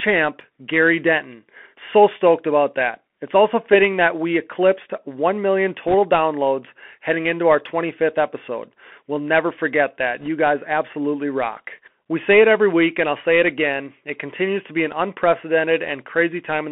champ, Gary Denton. So stoked about that. It's also fitting that we eclipsed 1 million total downloads heading into our 25th episode. We'll never forget that. You guys absolutely rock. We say it every week, and I'll say it again. It continues to be an unprecedented and crazy time in